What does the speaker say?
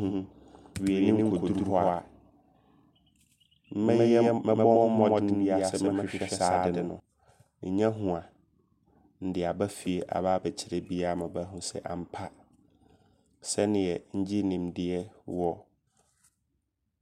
nhu wie ne nkɔduru hɔ a. Mɛyɛ mɛbɔ nho mmɔdene biara sɛ mɛhwehwɛ saa ade no. Nnya hu a, ndea aba fie abɛkyerɛ biaa ma bɛahu sɛ ampa sɛneɛ ngyee nimdeɛ wɔ